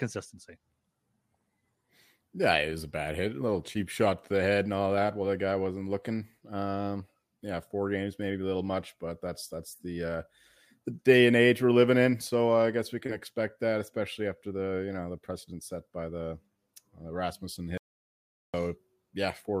consistency. Yeah, it was a bad hit, a little cheap shot to the head and all that. Well, the guy wasn't looking. Um, yeah, four games maybe a little much, but that's that's the uh, the day and age we're living in. So uh, I guess we can expect that, especially after the you know the precedent set by the uh, Rasmussen hit. So yeah, four